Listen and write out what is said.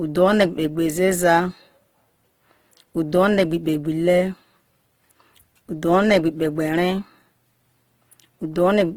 udhon egbo ikpe gbi ezeza udhosa gbo ikpe gbo ile udhon egbo ikpe gbo ere udhon egbo